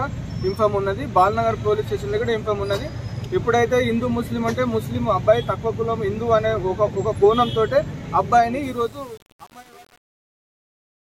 inform ఉన్నది Balanagar police స్టేషన్లో కూడా ఇన్ఫామ్ ఉన్నది ఎప్పుడైతే హిందూ ముస్లిం అంటే ముస్లిం అబ్బాయి తక్కువ కులం హిందూ అనే ఒక ఒక కోణంతో అబ్బాయిని ఈరోజు అమ్మాయి వాళ్ళ నేను